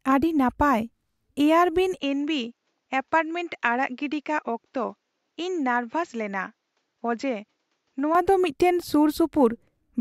ᱟᱹᱰᱤ ᱱᱟᱯᱟᱭ Airbnb apartment ᱟᱲᱟᱜ ᱜᱤᱰᱤ ᱠᱟᱜ ᱚᱠᱛᱚ ᱤᱧ ᱱᱟᱨᱵᱷᱟᱥ ᱞᱮᱱᱟ ᱚᱡᱮ ᱱᱚᱶᱟ ᱫᱚ ᱢᱤᱫᱴᱟᱝ ᱥᱩᱨᱼᱥᱩᱯᱩᱨ